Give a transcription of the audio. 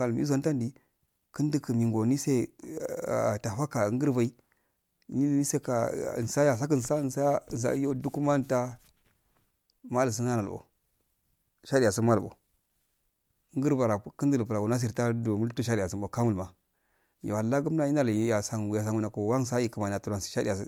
misutandi kundidikin ningo nise tafaka ngubai mdi se in sa ya sukinsa insa insaiyo duk man ta malu suunna nalbo shadiyasum mmalbo gurbarako kandulo plago nasirtado nutu shadiya suno kamudima niyo halla gumna yin daliyi asan wiasan wansa e karmani yatalashadiya